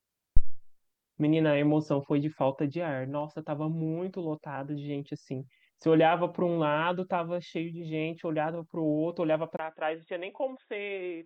Menina, a emoção foi de falta de ar. Nossa, tava muito lotado de gente assim. Você olhava para um lado, tava cheio de gente, olhava para o outro, olhava para trás, não tinha nem como você